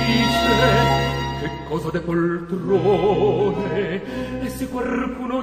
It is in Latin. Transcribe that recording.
che cosa de poltrone e se qualcuno